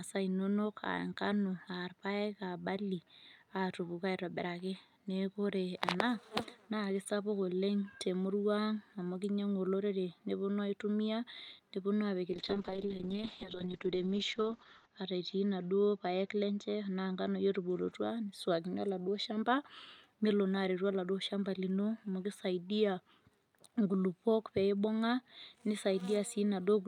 masaa inonok aangano aarpaek aabarley aatupuku aitobiraki. Neaku ore ena naakesapuk oleng' temuruang' amu keinyang'u olorere nepuonu aitumia nepuonu apik ilchambai lenye eton etu eiremisho ata etii naduo paek lenche anaanganoi etubulutua neisuakini oladuo  shamba nelo naa aretu oladuo shamba lino amu keisaidia nkulukuok peeibung'a neisaidia sii naduo